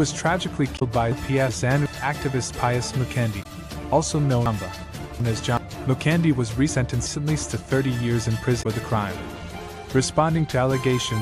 was tragically killed by ZANU PF activist Pius Mukandi, also known as Jamba. Mukandi was recently sentenced to 30 years in prison for the crime, responding to allegations